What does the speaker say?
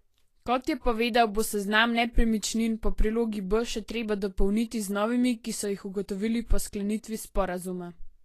Kot je povedal, bo seznam nepremičnin po prilogi B še treba dopolniti z novimi, ki so jih ugotovili po sklenitvi sporazuma.